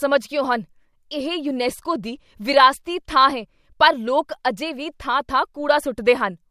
ਕਿਉਂ ਹਨ? ਇਹ ਯੂਨੈਸਕੋ ਦੀ ਵਿਰਾਸਤੀ ਥਾਂ ਹੈ ਪਰ ਲੋਕ ਅਜੇ ਵੀ ਥਾਂ ਥਾਂ ਕੂੜਾ ਸੁੱਟਦੇ ਹਨ